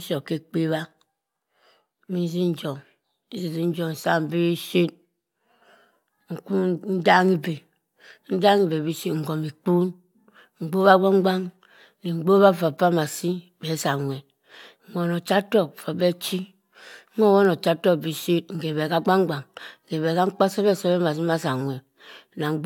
Nshop keh ekpewa min sinjom esinjom seh shep nkwu ndang hi ndanghi bi beh shep nkung ekpon mgbo agbang gbang mgbowa eva pamm asi beh esam nwer nwono acha otook feh bah and achi onengho owunu ocha tokk ngei beh hah agban gbang ngei him ekpa sabi mah atima ata nwer nah